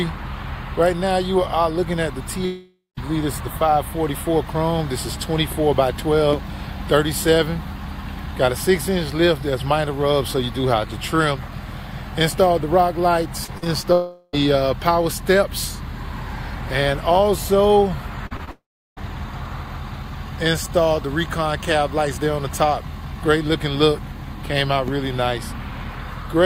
Right now, you are looking at the TIS. believe this is the 544 Chrome. This is 24 by 12, 37. Got a six inch lift that's minor rub, so you do have to trim. Installed the rock lights, installed the uh, power steps and also installed the recon cab lights there on the top great looking look came out really nice great